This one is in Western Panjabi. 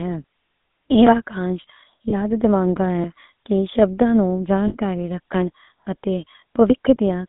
ہے، ایویں کانش یاد دی مانگدا ہے۔ کہ شبدانوں جانکاری رکھن اتے پونکھ دیاں